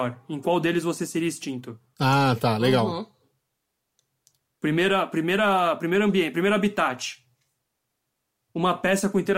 em qual deles você seria extinto. Ah, tá, legal. Uhum. Primeira, primeira, primeiro ambiente, primeiro habitat. Uma peça com interação